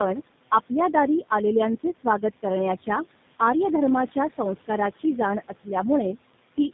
आपल्यादारीं आलेल्यांचे स्वागत करण्याच्या आर्यधर्माच्या संस्कारा़ची जाण असल्यामुळे ती